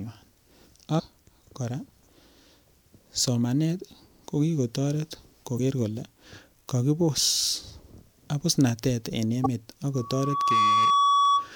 ak kora somanet kokikotoret koker kole kakibos abusnatet en emet akotoret kenyor